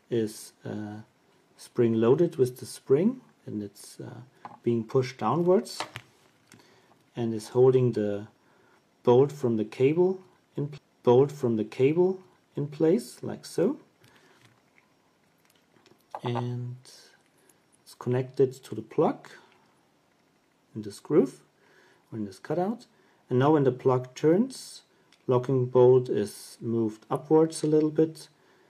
is uh, spring loaded with the spring and it's uh, being pushed downwards and is holding the bolt from the cable in place like so and it's connected to the plug in this groove or in this cutout and now when the plug turns locking bolt is moved upwards a little bit